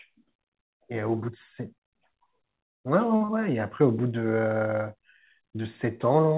Et au bout de sept... Ouais, ouais, ouais. Et après, au bout de, euh, de sept ans,